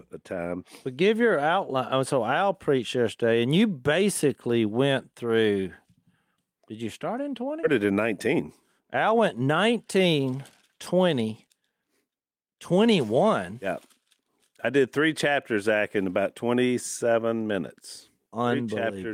a time, but give your outline. Oh, so I'll preach yesterday, and you basically went through. Did you start in twenty? started in nineteen. Al went 19, 20, 21. Yep. I did three chapters, Zach, in about 27 minutes. Three chapters